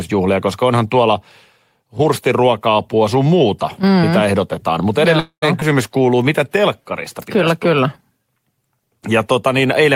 pönötysjuhlia, koska onhan tuolla hurstin ruoka-apua sun muuta, mm. mitä ehdotetaan. Mutta edelleen Joo. kysymys kuuluu, mitä telkkarista pitäisi Kyllä, tulla? kyllä. Ja tota niin, eilen